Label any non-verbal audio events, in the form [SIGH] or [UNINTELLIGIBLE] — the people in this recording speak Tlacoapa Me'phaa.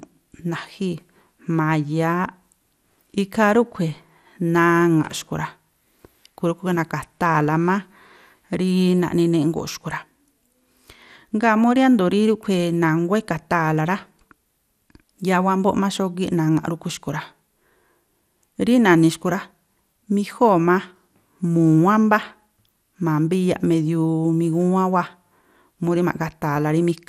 na̱jíi̱ jma̱a yááꞌ. Ikhaa rúꞌkhui̱ naŋa̱ꞌ xkui̱ rá. [UNINTELLIGIBLE] na̱ka̱taa̱la má rí naꞌni jnéꞌngo̱ꞌ xkui̱ rá. Ngáa̱ mú riándo̱ rí ríꞌkhui̱ na̱nguá e̱ka̱taa̱la rá, yáá wámbó má xógíꞌ naŋa̱ꞌ rúꞌkhui̱ xkui̱ rá, rí na̱ni̱ xkui̱ rá, mijóo̱ má mu̱wán mbá, jma̱a mbá iyaꞌ medio migúwán wáa̱ mu rí ma̱gata̱a̱la rí mika.